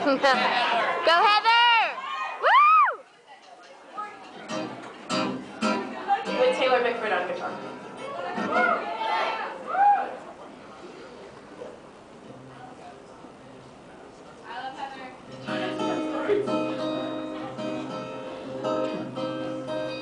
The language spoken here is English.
go Heather! Woo! With Taylor Bickford on guitar.